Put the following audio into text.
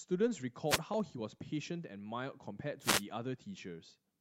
students recalled how he was patient and mild compared to the other teachers